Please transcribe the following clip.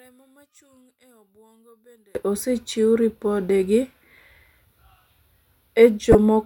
remo machung' e e obwongo bende osechiw ripodegi e jomoko